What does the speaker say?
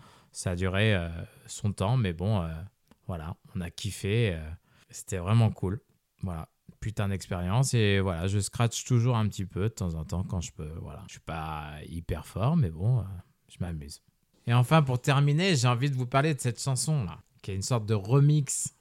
Ça a duré son temps, mais bon, voilà, on a kiffé. C'était vraiment cool. Voilà, putain d'expérience. Et voilà, je scratch toujours un petit peu de temps en temps quand je peux. Voilà, je suis pas hyper fort, mais bon, je m'amuse. Et enfin, pour terminer, j'ai envie de vous parler de cette chanson-là, qui est une sorte de remix